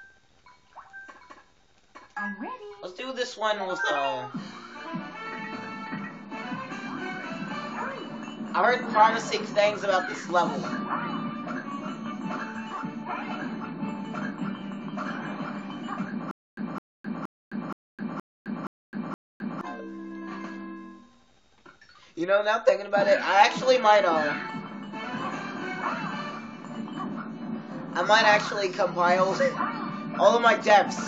I'm ready. Let's do this one with, uh... I heard promising things about this level. you know, now thinking about it, I actually might, uh... I might actually compile all of my depths